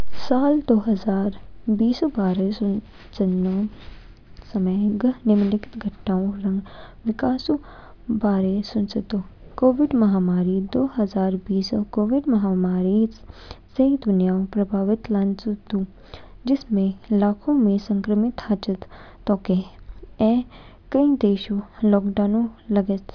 साल दो हजार बीसऊ बारे सुचेनो समय, ग निम्नलिखित घटनाओंऊ रंग विकासोंऊके बारे सुचेतोक। कोविडऊ महामारी दो हजार बीसऊ कोविड महामारी इस चेई दुनियाऊ प्रभावित लान्च दू, जिसमें लाखों मी संक्रमित हाचिस तोके ऐ कई देशऊ लॉकडाउन लागेगे